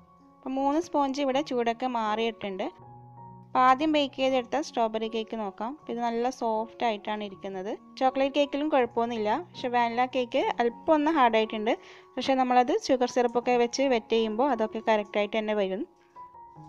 അപ്പോൾ മൂന്ന് സ്പോഞ്ച് ഇവിടെ ചൂടൊക്കെ മാറിയിട്ടുണ്ട് അപ്പോൾ ആദ്യം ബേക്ക് ചെയ്തെടുത്ത സ്ട്രോബെറി കേക്ക് നോക്കാം ഇത് നല്ല സോഫ്റ്റ് ആയിട്ടാണ് ഇരിക്കുന്നത് ചോക്ലേറ്റ് കേക്കിലും കുഴപ്പമൊന്നുമില്ല പക്ഷെ വാനില കേക്ക് അല്പം ഒന്ന് ഹാർഡായിട്ടുണ്ട് പക്ഷേ നമ്മളത് ഷുഗർ സിറപ്പൊക്കെ വെച്ച് വെറ്റ് ചെയ്യുമ്പോൾ അതൊക്കെ കറക്റ്റായിട്ട് തന്നെ വരും